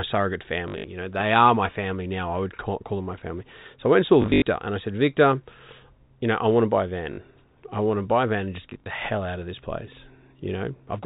surrogate family. You know, they are my family now. I would call, call them my family. So I went and saw Victor and I said, Victor, you know, I want to buy a van. I want to buy a van and just get the hell out of this place you know, I've